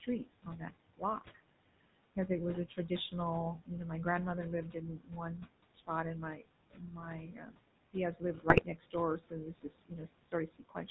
street on that block because it was a traditional you know my grandmother lived in one spot and my my um, tias lived right next door so it was this you know sort of sequential